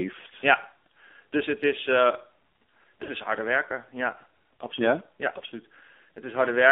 heeft. Ja, dus het is, uh, het is harder werken. Ja, absoluut. Ja, absoluut. Het is harder